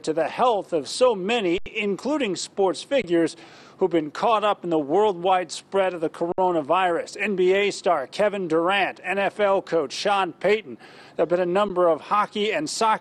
to the health of so many, including sports figures who've been caught up in the worldwide spread of the coronavirus. NBA star Kevin Durant, NFL coach Sean Payton, there have been a number of hockey and soccer